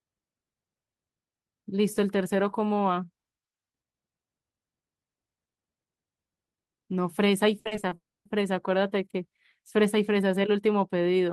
Listo, el tercero, ¿cómo va? No, fresa y fresa, fresa. Acuérdate que es fresa y fresa, es el último pedido.